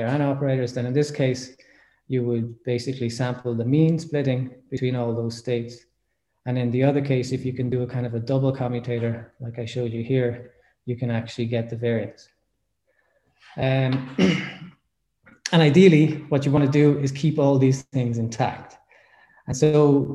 Majorana operators, then in this case, you would basically sample the mean splitting between all those states. And in the other case, if you can do a kind of a double commutator, like I showed you here, you can actually get the variance. Um, and ideally, what you want to do is keep all these things intact. And so,